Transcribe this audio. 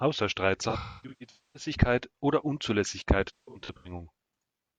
außer Streitsachen über die Zulässigkeit oder Unzulässigkeit der Unterbringung.